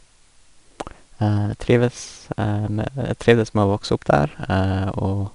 Jeg trives med trivdes med å vokse opp der, og...